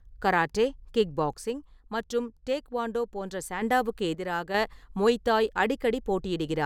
Karate, kick boxing மற்றும் taekwondo போன்ற சண்டாவுக்கு எதிராக மோய்தாய் தாய் அடிக்கடி போட்டியிடுகிறார்.